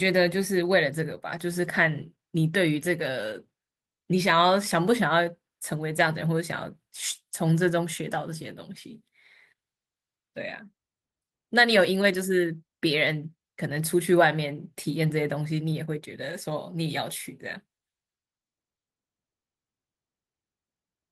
觉得就是为了这个吧，就是看你对于这个，你想要想不想要成为这样的人，或者想要学从这中学到这些东西。对啊，那你有因为就是别人可能出去外面体验这些东西，你也会觉得说你也要去这样？